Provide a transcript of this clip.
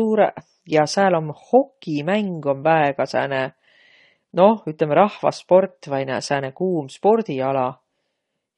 suurõq ja sääl om hokimäng om väega sääne, noh ütlemi rahvasport vai nä- sääne kuum spordiala.